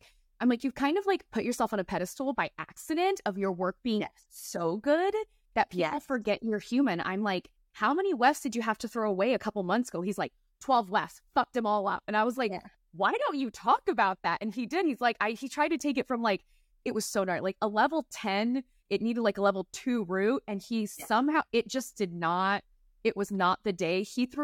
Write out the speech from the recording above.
I'm like you've kind of like put yourself on a pedestal by accident of your work being yes. so good that people yes. forget you're human. I'm like how many wefts did you have to throw away a couple months ago? He's like 12 left, fucked them all up. And I was like, yeah. why don't you talk about that? And he did. He's like, I, he tried to take it from like, it was so dark. like a level 10, it needed like a level two root. And he yeah. somehow, it just did not, it was not the day. He threw